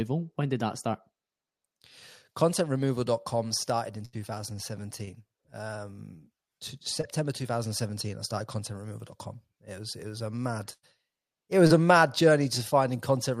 removal. When did that start? Contentremoval.com started in 2017. Um, September 2017, I started contentremoval.com. It was it was a mad, it was a mad journey to finding